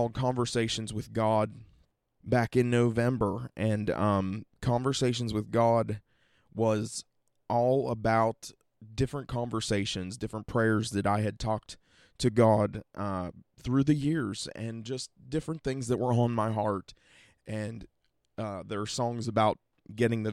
Conversations with God back in November. And um, Conversations with God was all about different conversations, different prayers that I had talked to God uh, through the years, and just different things that were on my heart. And uh, there are songs about getting the